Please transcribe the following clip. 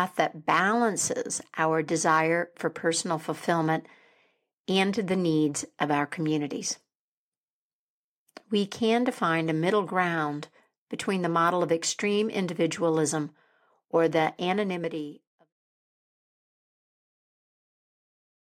that balances our desire for personal fulfillment and the needs of our communities. We can define a middle ground between the model of extreme individualism or the anonymity of absorption into the collective, my